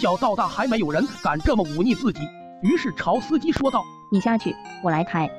小到大还没有人敢这么忤逆自己，于是朝司机说道：‘你下去，我来开。’